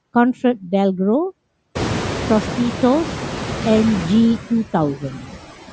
ComfortDelGro Tostitos and G two thousand